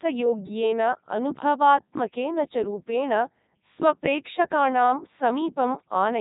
विश्वासयोग्येन अनुभवात्मकेन च रूपेण स्वप्रेक्षकाणां समीपम् आनयत्।